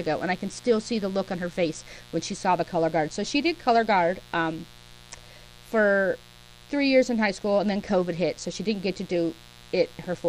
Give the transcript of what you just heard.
ago. And I can still see the look on her face when she saw the color guard. So she did color guard um, for three years in high school, and then COVID hit. So she didn't get to do it her